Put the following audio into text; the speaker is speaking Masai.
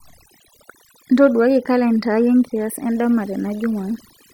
ntoduakaki kalenda aai enkiyas endama tena jumaa